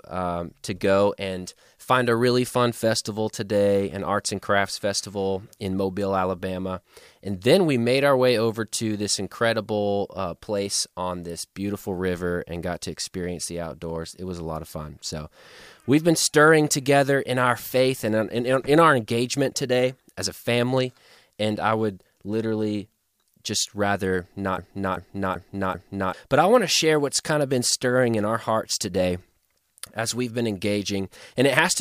um, to go and find a really fun festival today, an arts and crafts festival in Mobile, Alabama, and then we made our way over to this incredible uh, place on this beautiful river and got to experience the outdoors. It was a lot of fun. So we've been stirring together in our faith and uh, in, in, in our engagement today as a family, and I would literally just rather not but I want to share what's kind of been stirring in our hearts today as we've been engaging, and it has to